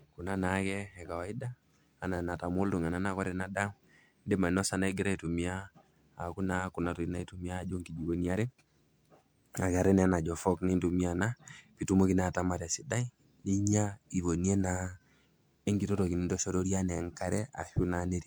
kuna naake ekawaida ena enatamoo iltung'anak naa kore ena daa iindim ainosa igira aitumia kuna tokitin naitumiai nijio nkijikoni ake naa keetai naa ina naji fork pee itumoki naa ataama tesidai ninya o enkiti toki nijio enkare ashu naa netii